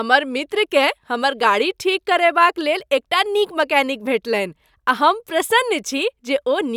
हमर मित्रकेँ हमर गाड़ी ठीक करयबाक लेल एकटा नीक मैकेनिक भेटलनि आ हम प्रसन्न छी जे ओ